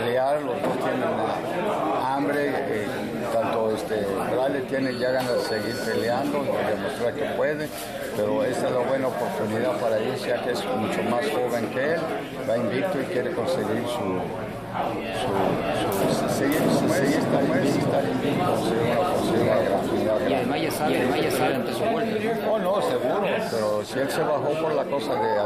pelear, los dos tienen eh, hambre, eh, tanto este Rale tiene ya ganas de seguir peleando, de demostrar que puede pero esta es la buena oportunidad para él, ya que es mucho más joven que él, va invicto y quiere conseguir su, seguir como es, estar invicto, conseguir una oportunidad grande. Y además ya sabe lo que es pelear en peso vuelta. Oh, no, seguro, pero si él se bajó por la cosa de